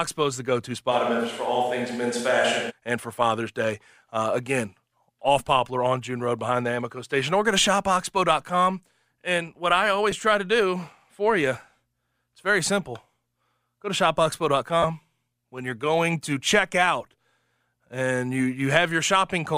Oxbow's the go-to spot in Memphis for all things men's fashion and for Father's Day. Uh, again, off Poplar on June Road behind the Amico station, or go to shopoxbow.com. And what I always try to do for you, it's very simple. Go to shopoxbow.com. When you're going to check out and you, you have your shopping